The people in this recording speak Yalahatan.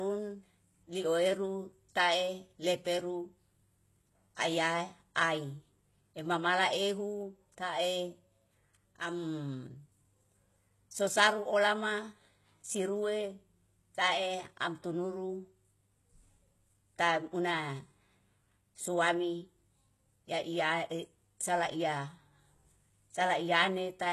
makarun lioeru tae leperu aiya ai emamala ehu tae am susaru olama sirue tae amtunuru tam una suami yaiyae salah iya salah iyane